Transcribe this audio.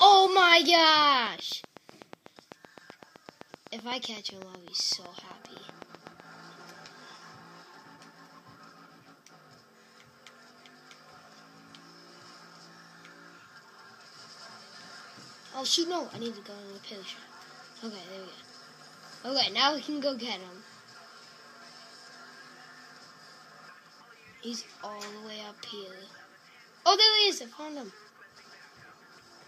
Oh, my gosh! If I catch him, I'll be so happy. Oh shoot, no! I need to go in the pill shop. Okay, there we go. Okay, now we can go get him. He's all the way up here. Oh, there he is! I found him.